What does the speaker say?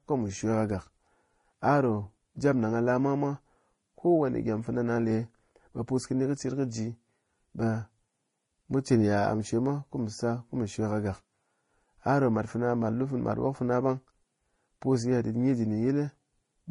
ko mu shwe kɨ gak, a do jep ne ghá la mwa mwa, ko wane gyem fana ghá le be pus kɨni kɨ cir kɨ ji be mu cin ya am ce mwa ko mu sa ko mu shwe ka gak, a do mat fana mat lu fu mat wok fana bang, pus ye nyi ji ndɨn yil